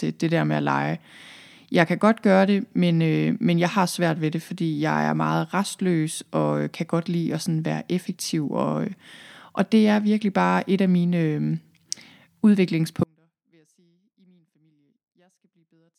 til. Det der med at lege. Jeg kan godt gøre det, men, øh, men jeg har svært ved det, fordi jeg er meget restløs og øh, kan godt lide at sådan være effektiv. Og, øh, og det er virkelig bare et af mine... Øh, udviklingspunkter, til